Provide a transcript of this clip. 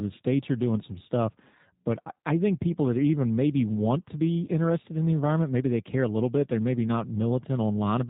the states are doing some stuff, but I think people that even maybe want to be interested in the environment, maybe they care a little bit, they're maybe not militant online